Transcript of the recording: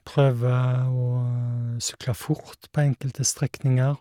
Prøver å sykle fort på enkelte strekninger.